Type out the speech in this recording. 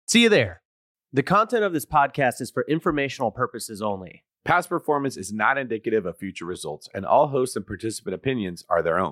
See you there. The content of this podcast is for informational purposes only. Past performance is not indicative of future results, and all hosts and participant opinions are their own.